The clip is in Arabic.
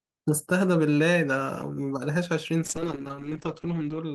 مستهدى بالله ده ما بقالهاش عشرين سنة إن إن أنت بتقولهم دول